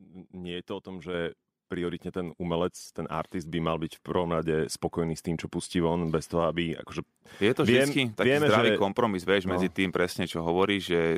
nie je to o tom, že prioritne ten umelec, ten artist by mal byť v prvom rade spokojný s tým, čo pustí von, bez toho, aby akože... Je to vždy viem, taký vieme, zdravý že... kompromis, vieš, no. medzi tým presne, čo hovorí, že